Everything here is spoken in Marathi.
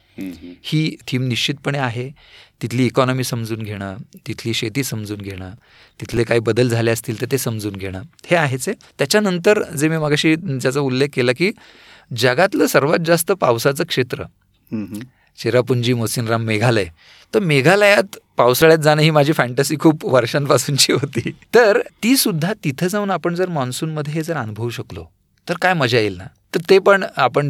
ही थीम निश्चितपणे आहे तिथली इकॉनॉमी समजून घेणं तिथली शेती समजून घेणं तिथले काही बदल झाले असतील तर ते समजून घेणं हे आहेच आहे त्याच्यानंतर जे मी मागाशी ज्याचा उल्लेख केला की जगातलं सर्वात जास्त पावसाचं क्षेत्र चिरापुंजी मोसिनराम मेघालय तर मेघालयात पावसाळ्यात जाणं ही माझी फॅन्टसी खूप वर्षांपासूनची होती तर ती सुद्धा तिथं जाऊन आपण जर मान्सूनमध्ये हे जर अनुभवू शकलो तर काय मजा येईल ना तर ते पण आपण